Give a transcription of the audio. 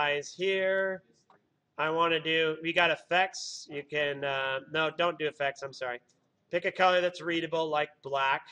size here. I want to do, We got effects, you can, uh, no, don't do effects, I'm sorry. Pick a color that's readable, like black.